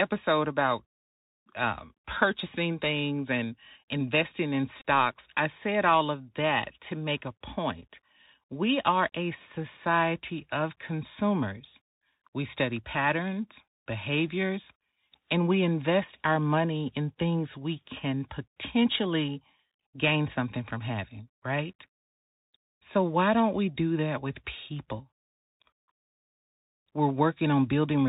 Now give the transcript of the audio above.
episode about um, purchasing things and investing in stocks. I said all of that to make a point. We are a society of consumers. We study patterns, behaviors, and we invest our money in things we can potentially gain something from having, right? So why don't we do that with people we're working on building